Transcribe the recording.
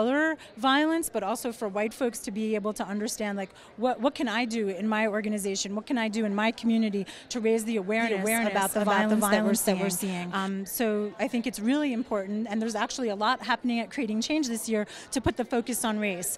color violence, but also for white folks to be able to understand, like, what, what can I do in my organization? What can I do in my community to raise the awareness about the violence that we're seeing. Um, so I think it's really important, and there's actually a lot happening at Creating Change this year to put the focus on race.